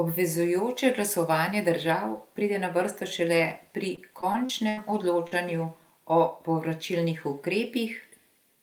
Obvezujoče glasovanje držav pride na vrsto šele pri končnem odločanju o povračilnih ukrepih,